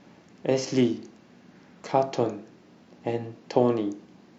Esley Charlton and Tony